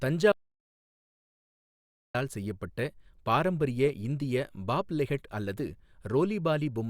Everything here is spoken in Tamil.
தஞ்சாவூர் பொருட்களால் செய்யப்பட்ட பாரம்பரிய இந்திய பாப்லெஹெட் அல்லது ரோலி பாலி